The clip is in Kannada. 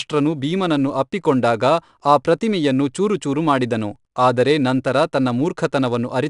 ಭೀಮನನ್ನು ಅಪ್ಪಿಕೊಂಡಾಗ, ಆ ಪ್ರತಿಮೆಯನ್ನು ಚೂರುಚೂರು ಮಾಡಿದನು, ಆದರೆ ನಂತರ ತನ್ನ ಮೂರ್ಖತನವನ್ನು